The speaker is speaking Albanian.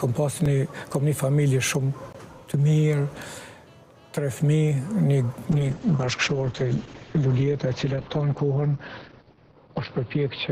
kom pasë një, kom një familje shumë të mirë, tre fmi, një bashkëshor të lulljeta e cilat ton kohën, është përpjek që